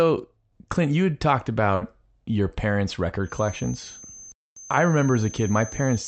so, Clint, you had talked about your parents' record collections. I remember as a kid, my parents didn't have a